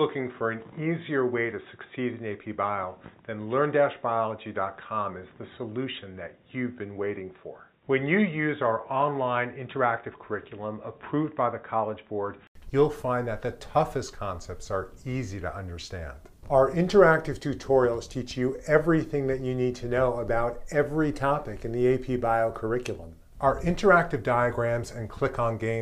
looking for an easier way to succeed in AP Bio, then learn-biology.com is the solution that you've been waiting for. When you use our online interactive curriculum approved by the College Board, you'll find that the toughest concepts are easy to understand. Our interactive tutorials teach you everything that you need to know about every topic in the AP Bio curriculum. Our interactive diagrams and click-on games